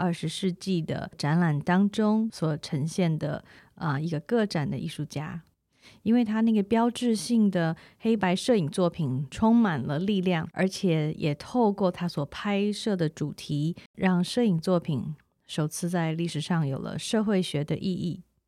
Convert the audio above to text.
二十世纪的展览当中所呈现的啊一个个展的艺术家。因为他那个标志性的黑白摄影作品充满了力量，而且也透过他所拍摄的主题，让摄影作品首次在历史上有了社会学的意义。